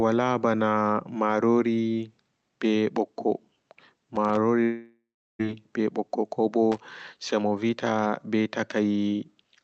Wala ɓana marori ɓe ɓokko marori ɓe ɓokko koɓo semovita ɓe takai